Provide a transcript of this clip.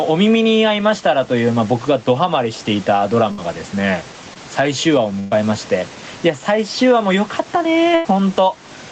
の、お耳に合いましたらという、まあ、僕がドハマりしていたドラマがですね、最終話を迎えまして。いや、最終話も良かったね。ほんと。